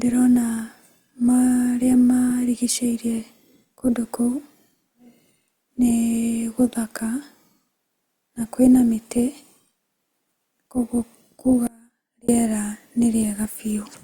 ndĩrona marĩa marigicĩirie kũndũ kũu nĩgũthaka na kwĩna mĩtĩ, kuogwo kuga rĩera nĩ rĩega biũ.